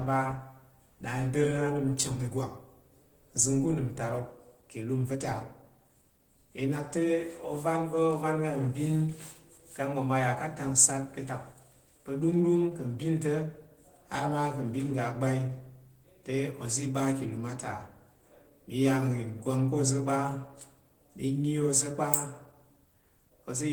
a ɓa dər nchang igwak nzəng ku unəm tarok ki ilum va̱ ta. Inak te ovan va̱ ovan ga mbin kang oma ya ka tak nsat katak pa̱ ɗongɗong ka̱ mbin ta̱ har ma ka̱ mbin ngga gbai te ozi ɓa ki ilum ata iyam ngwang ko oza̱ kpa i nyi ozo kpa ozi